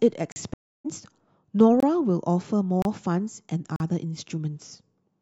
it expands Nora will offer more funds and other instruments